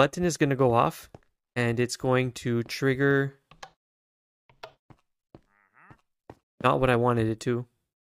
button is gonna go off and it's going to trigger not what I wanted it to.